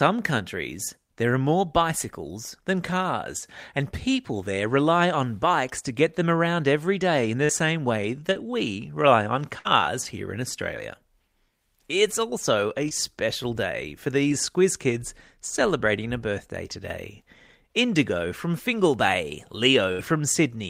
some countries there are more bicycles than cars, and people there rely on bikes to get them around every day in the same way that we rely on cars here in Australia. It's also a special day for these Squiz kids celebrating a birthday today. Indigo from Fingal Bay, Leo from Sydney,